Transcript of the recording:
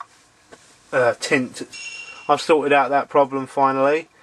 uh, tint I've sorted out that problem finally.